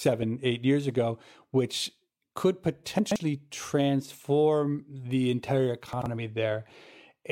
seven, eight years ago, which could potentially transform the entire economy there.